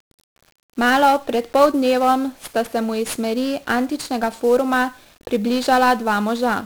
Malo pred poldnevom sta se mu iz smeri antičnega foruma približala dva moža.